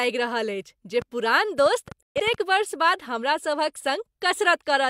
लागि रहल अछि जे पुरान दोस्त एतेक वर्ष बाद हमरासभक सङ्ग कसरत करय